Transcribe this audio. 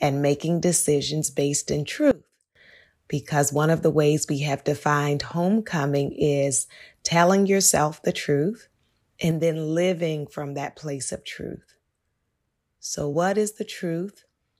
and making decisions based in truth. Because one of the ways we have defined homecoming is telling yourself the truth and then living from that place of truth. So what is the truth